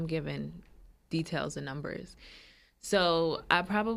giving details and numbers. So I probably